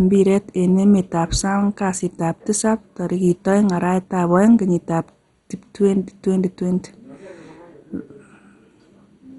mpiret en emetab sang kasitab tisap 02/02/2020: Van Dijk, Willian, Ozil, Richarlison, Koulibaly, Maddison